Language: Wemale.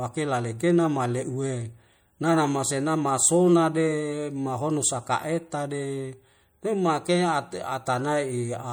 elwakela le kena male uwe nana masena masona de mahono suka eta de teu ma ekena at atanai i'a